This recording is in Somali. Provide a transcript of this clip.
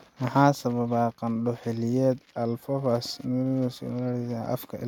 Maxaa sababa qandho xilliyeed, aphthous stomatitis, pharyngitis, adenitis afka